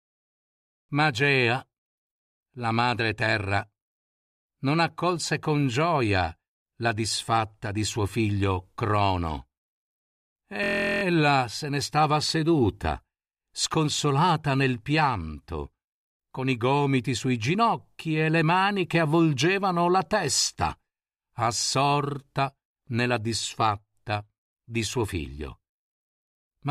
Ma Gea, la madre terra, non accolse con gioia la disfatta di suo figlio Crono. Ella se ne stava seduta, sconsolata nel pianto, con i gomiti sui ginocchi e le mani che avvolgevano la testa, assorta nella disfatta di suo figlio. Ma